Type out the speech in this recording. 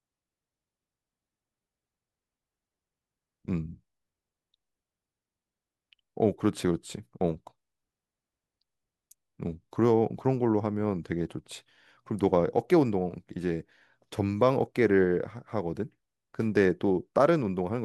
음, 어 그렇지 그렇지. 어. 어, 그런 그런 걸로 하면 되게 좋지. 그럼 너가 어깨 운동 이제 전방 어깨를 하, 거든 근데 또 다른 운동 하는